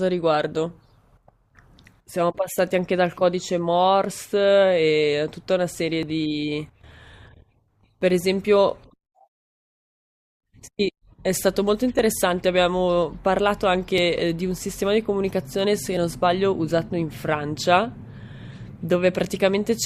a riguardo. Siamo passati anche dal codice Morse e a tutta una serie di... Per esempio, Sì, è stato molto interessante. Abbiamo parlato anche, eh, di un sistema di comunicazione, se non sbaglio, usato in Francia, dove praticamente